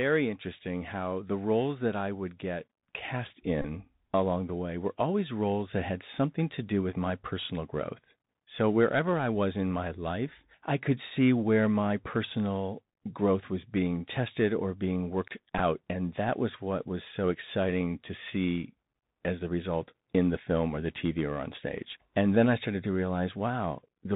very interesting how the roles that I would get cast in along the way were always roles that had something to do with my personal growth. So wherever I was in my life, I could see where my personal growth was being tested or being worked out. And that was what was so exciting to see as the result in the film or the TV or on stage. And then I started to realize, wow, the